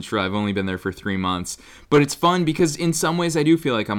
true. I've only been there for three months. But it's fun because in some ways I do feel like I'm